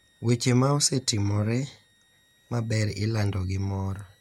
Weche ma osetimore maber ilando gi mor,